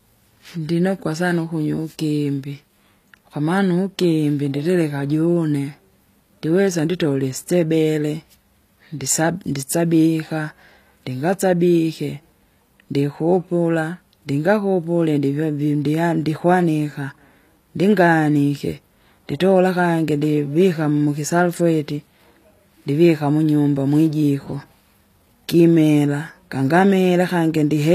ndinokwa sana ukunyu ugimbi kwamaana ugimbi ndilileka juune, ndiwesa nditole itsebele, ndisabu ndisabika, ndinasabike, ndikupula, ndingakupulye ndivya vindiandi ndikwanika, ndinganike nditola kangi ndivika mukisalufweti, ndivika munyumba mwijiko, kimera, kangamera kangi